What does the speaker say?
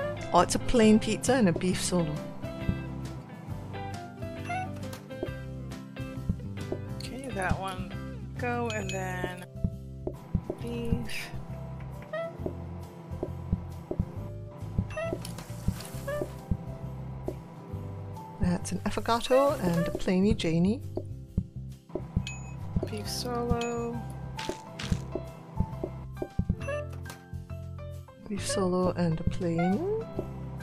Oh, it's a plain pizza and a beef solo. Okay, that one go and then beef. That's an affogato and a plainy janie solo. solo and a plane.